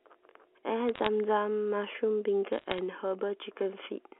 Air Zam Zam Mushroom Beancurd and Herbal Chicken Feet